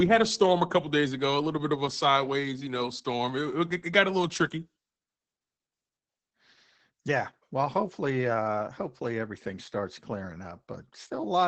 had a storm a couple days ago, a little bit of a sideways, you know, storm. It, it, got a little tricky. Yeah. Well, hopefully, uh, hopefully everything starts clearing up. But still, a lot